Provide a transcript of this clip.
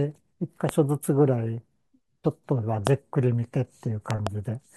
で一箇所ずつぐらいちょっとはじっくり見てっていう感じで。